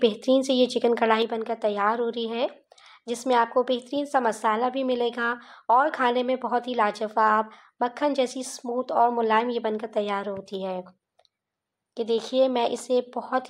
बेहतरीन से ये चिकन कढ़ाई बनकर तैयार हो रही है जिसमें आपको बेहतरीन सा मसाला भी मिलेगा और खाने में बहुत ही लाजवाब मक्खन जैसी स्मूथ और मुलायम ये बनकर तैयार होती है ये देखिए मैं इसे बहुत